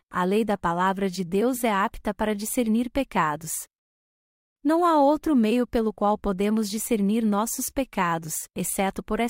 a lei da palavra de Deus é apta para discernir pecados. Não há outro meio pelo qual podemos discernir nossos pecados, exceto por